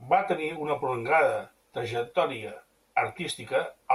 Va tenir una prolongada trajectòria artística a